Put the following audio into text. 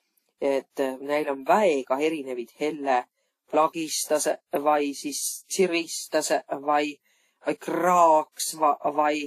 Et näil om väega erinevit helle. Plagistasõq vai sis tsiristäseq vai. Vai kraaksvaq vai.